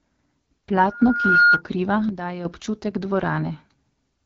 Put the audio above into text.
Platno, ki jih pokriva, daje občutek dvorane.